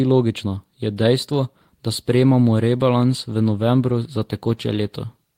logično, je dejstvo, da sprejemamo rebalans v novembru za tekoče leto.